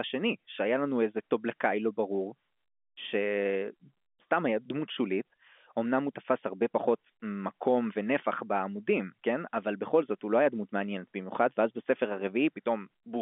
השני, שהיה לנו איזה טובלקאי לא ברור, שסתם היה דמות שולית, אמנם הוא תפס הרבה פחות מקום ונפח בעמודים, כן? אבל בכל זאת הוא לא היה דמות מעניינת במיוחד, ואז בספר הרביעי פתאום בום,